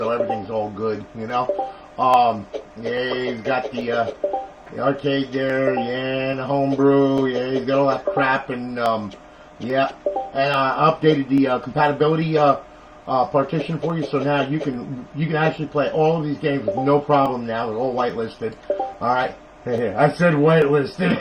so everything's all good, you know? Um, yeah, he's got the, uh, the arcade there, yeah, and the homebrew, yeah, he's got all that crap, and, um, yeah. And I updated the uh, compatibility uh, uh, partition for you, so now you can you can actually play all of these games with no problem now. They're all whitelisted. All right. I said whitelisted.